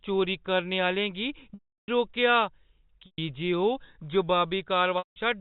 चोरी चुक्कने आह्‌लें गी रोकेआ जे ओह् जवाबी कारवाई शा